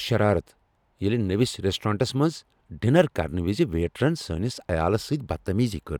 شرارت ییٚلہ نٔوس ریسٹورانٹس منز ڈنر کرن وز ویٹرن سٲنس عیالس سۭتۍ بدتمیزی کٔر۔